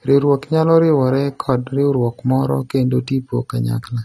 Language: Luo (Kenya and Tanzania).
riwruok nyalo riwore kod riwruok moro kendo tiypo kanyakla